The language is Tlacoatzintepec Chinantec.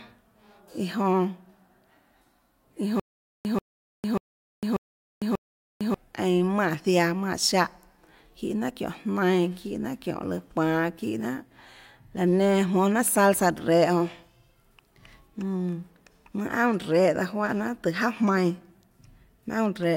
einã manè ziaã manè ziáhã çíhã jnanhà çiónhå jnainã çíhã jnanhà çiónhålùã panå çíhã jnanhà laã nenã jmónâ jnanhà salsa rehå jonã mmm mønâ aunà rehå daã juáhã jnanhà tùhå jauà jmainå mønâ aunà rehå